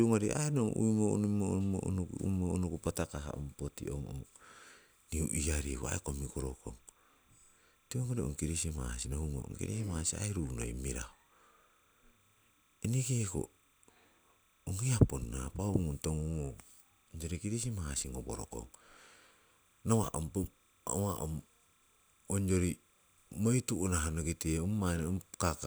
hirungori imimo imimo unuku patakah poti ong niu ia riku aii komikorokong. Tiwogori ong kirisimasi nohugnong kirisimasi aii ruu noi mirahu. Enekeko ong hiya ponnna paau ngung tongungunng hoyori kirisimasi ngoworokong, nawa' ongori moi tu'nahnokite ong manni ong kaka